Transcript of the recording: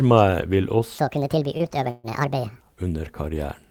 Firmaet vil også kunne tilby utøverne arbeid under karrieren.